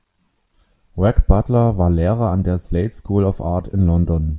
Reg Butler war Lehrer an der Slade School of Art in London.